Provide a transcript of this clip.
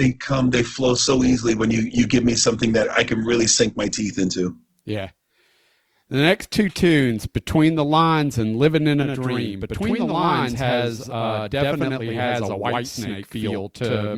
they come, they flow so easily when you you give me something that I can really sink my teeth into. Yeah. The next two tunes, Between the Lines and Living in a Dream. Between the Lines has uh, definitely has a Whitesnake feel to